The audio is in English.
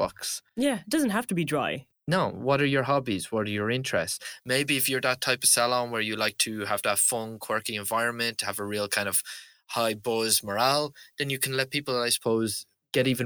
box. Yeah, it doesn't have to be dry. No, what are your hobbies? What are your interests? Maybe if you're that type of salon where you like to have that fun, quirky environment, have a real kind of high buzz morale, then you can let people, I suppose, get even